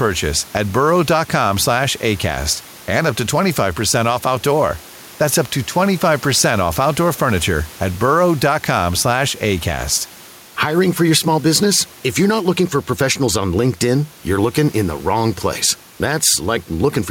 purchase at burrow.com slash ACAST and up to 25% off outdoor. That's up to 25% off outdoor furniture at burrow.com slash ACAST. Hiring for your small business? If you're not looking for professionals on LinkedIn, you're looking in the wrong place. That's like looking for